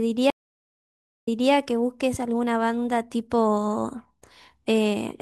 diría que busques alguna banda tipo eh,